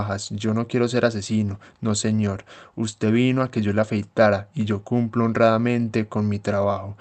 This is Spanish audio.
navajas. Yo no quiero ser asesino, no señor. Usted vino a que yo la afeitara y yo cumplo honradamente con mi trabajo.